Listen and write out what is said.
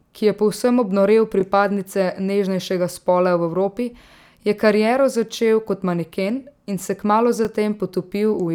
ki je povsem obnorel pripadnice nežnejšega spola v Evropi, je kariero začel kot maneken in se kmalu zatem potopil v